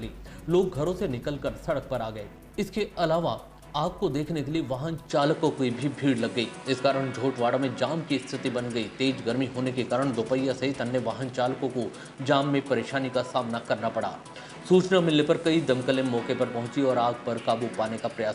ली लोग घरों से निकलकर सड़क पर आ गए इसके अलावा आग को देखने के लिए वाहन चालकों की भी भीड़ लग गई इस कारण झोटवाड़ा में जाम की स्थिति बन गई तेज गर्मी होने के कारण दोपहिया सहित अन्य वाहन चालकों को जाम में परेशानी का सामना करना पड़ा सूचना मिलने पर कई दमकलें मौके पर पहुंची और आग पर काबू पाने का प्रयास